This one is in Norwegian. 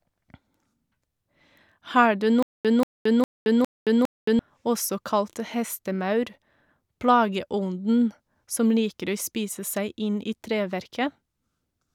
Har du noen også kalt hestemaur, plageånden som liker å spise seg inn i treverket?